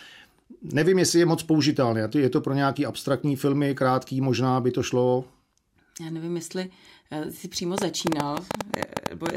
nevím, jestli je moc použitelná. Je to pro nějaký abstraktní filmy, krátký, možná by to šlo. Já nevím, jestli eh, jsi přímo začínal, eh, nebo